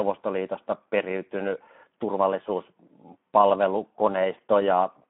Neuvostoliitosta periytynyt turvallisuuspalvelukoneisto ja